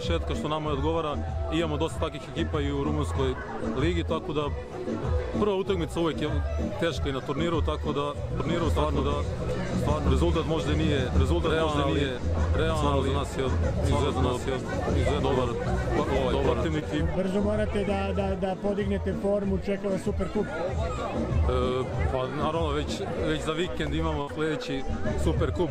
rešetka što nama je odgovara. Imamo dosta takih ekipa i u rumunskoj ligi, tako da Prva utakmica uvijek je teška i na turniru, tako da stvarno rezultat možda nije realan, ali stvarno za nas je izuzetno dobar pa, ovaj protivnik. I... Brzo morate da, da, da podignete formu, čeka vas super kup. E, pa naravno već, već za vikend imamo sledeći super kup,